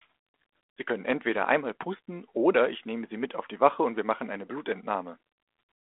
Sie können entweder einmal pusten oder ich nehme Sie mit auf die Wache und wir machen eine Blutentnahme.